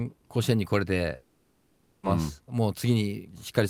甲子園に来れてます、うん、もう次にしっかり